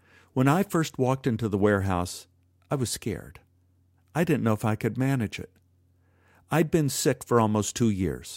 When I first walked into the warehouse, I was scared. I didn't know if I could manage it. I'd been sick for almost two years.